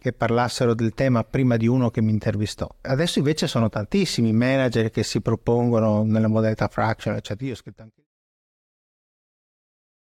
che parlassero del tema prima di uno che mi intervistò. Adesso invece sono tantissimi manager che si propongono nella modalità fraction, cioè io ho scritto anche il libro che ha avuto un grandissimo successo, è